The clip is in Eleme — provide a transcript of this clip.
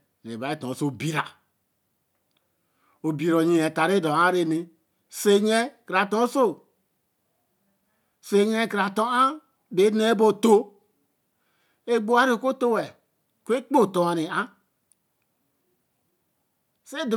re bāre tor so bīīna obira yen e-ta re do āa ere nī se yen ka ra ton oso. se yen ka ra tor āā. be ne be oto. e gbo re oku otowa. o ku kpo tor wa a-n. se da